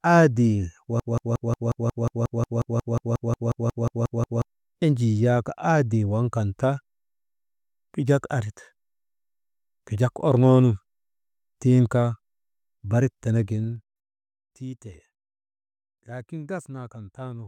aadii waŋ enjii yak aadii waŋ kan ta kijak arte, kijak orŋoonu tiŋ kaa barik tenegin tii tee laakin gas naa kan taanu